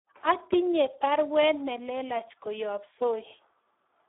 Atinye baruet nelelach koyob Soi